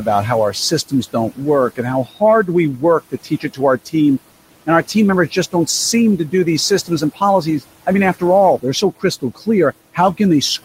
about how our systems don't work and how hard we work to teach it to our team. And our team members just don't seem to do these systems and policies. I mean, after all, they're so crystal clear. How can they screw